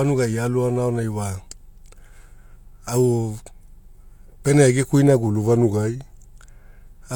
vanugai aluaona wa, au pene ai geku inagulu vanugai